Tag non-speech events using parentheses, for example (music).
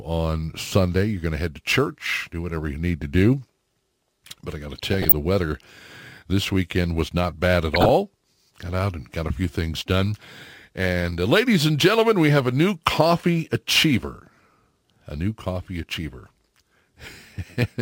on Sunday, you're going to head to church, do whatever you need to do. But I got to tell you, the weather this weekend was not bad at all. Got out and got a few things done. And uh, ladies and gentlemen, we have a new coffee achiever. A new coffee achiever. (laughs)